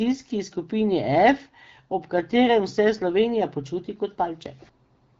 skupini F, ob katerem se Slovenija počuti kot palček.